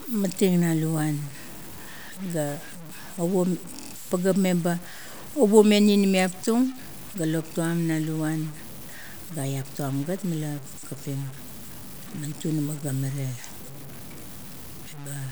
mating na luvuan, ga ovuo, ga pagaep ovuomeng ninimiap tung ga lop tuam na luvuan, ga iap tuam gat mila kapim man tunama gamire. Be